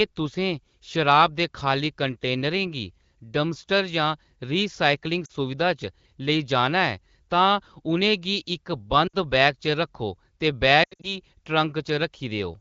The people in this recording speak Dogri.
तुसें शराबा दे खाल्ली कंटेनरें गी डंपस्टर जां रीसाइक्लिंग सुविधा च लेई जाना ऐ, तां उʼनें गी इक बंद बैग च रक्खो ते बैग गी ट्रंक च रक्खी देओ।